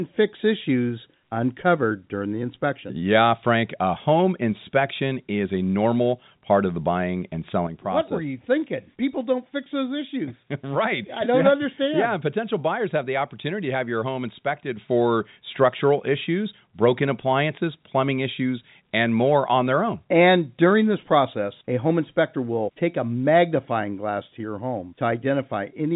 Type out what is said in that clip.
fix issues uncovered during the inspection. Yeah, Frank, a home inspection is a normal part of the buying and selling process. What were you thinking? People don't fix those issues. right. I don't yeah. understand. Yeah, potential buyers have the opportunity to have your home inspected for structural issues, broken appliances, plumbing issues, and more on their own. And during this process, a home inspector will take a magnifying glass to your home to identify any